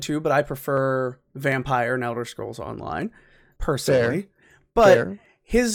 too, but I prefer Vampire in Elder Scrolls Online personally. Fair. But Fair. his